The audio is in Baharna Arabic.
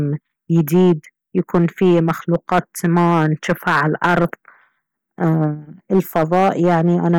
يديد يكون فيه مخلوقات ما نشوفها على الأرض ايه الفضاء يعني أنا